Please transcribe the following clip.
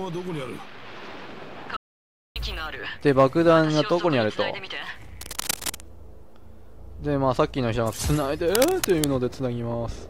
はどこにある監電気があるで爆弾がどこにあるとで、まあさっきの人が繋いでーっていうので繋ぎます。